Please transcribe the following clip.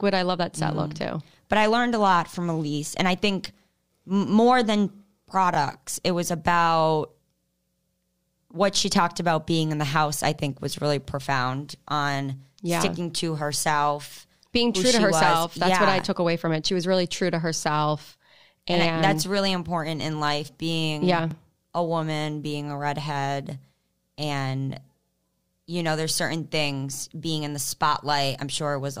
I love that set mm. look too. But I learned a lot from Elyse, and I think more than products, it was about what she talked about being in the house. I think was really profound on yeah. sticking to herself, being true to herself. Was. That's yeah. what I took away from it. She was really true to herself, and, and I, that's really important in life. Being yeah. a woman, being a redhead, and you know, there's certain things being in the spotlight, I'm sure was a